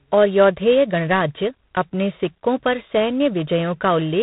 और यौधेय गणराज्य अपने सिक्कों पर सैन्य विजयों का उल्लेख